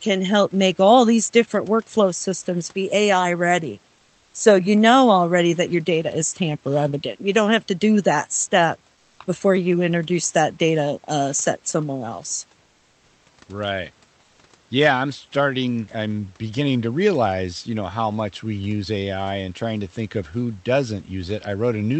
can help make all these different workflow systems be AI ready. So you know already that your data is tamper evident. You don't have to do that step before you introduce that data uh, set somewhere else. Right. Yeah, I'm starting, I'm beginning to realize, you know, how much we use AI and trying to think of who doesn't use it. I wrote a